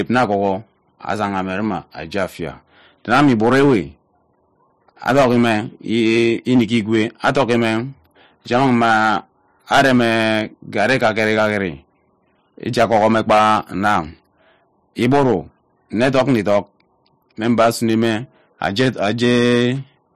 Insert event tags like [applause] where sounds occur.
inep ma agoor azahame rumer aje efia then eme igburuewe adohime ee inuki egwee adohime [hesitation] ereme garri gagrigagri igee eghoor kpaa ina mme eduk nne duk mme agba asune me agee